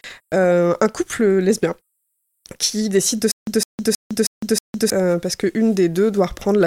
un couple lesbien qui décide de parce qu'une des deux doit reprendre la